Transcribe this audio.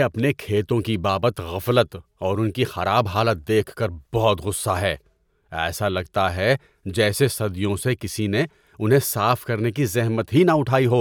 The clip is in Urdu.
اپنے کھیتوں کی بابت غفلت اور ان کی خراب حالت دیکھ کر بہت غصہ ہے۔ ایسا لگتا ہے جیسے صدیوں سے کسی نے انہیں صاف کرنے کی زحمت ہی نہ اٹھائی ہو۔